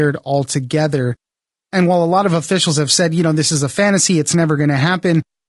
altogether. And while a lot of officials have said, you know, this is a fantasy, it's never going to happen,